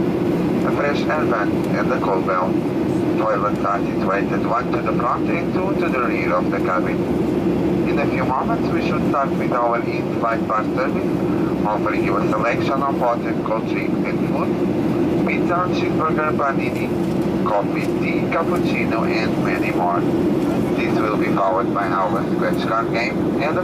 a fresh air vent, and a call bell. Toilets are situated one to the front and two to the rear of the cabin. In a few moments, we should start with our in-flight bar service, offering you a selection of hot and cold drinks and food, pizza, cheeseburger, panini, coffee, tea, cappuccino, and many more. This will be followed by our scratch card game and a